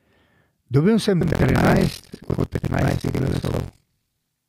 Dobil sem trinajst od petnajstih glasov.